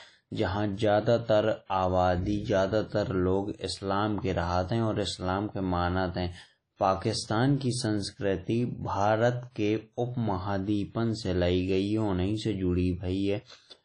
जहां ज्यादातर आबादी ज्यादा तर लोग इस्लाम के रहत हैं और इस्लाम को मानत हैं। पाकिस्तान की संस्कृति भारत के उपमहाद्वीपन से लई गई है उन्हीं से जुड़ी भाई है।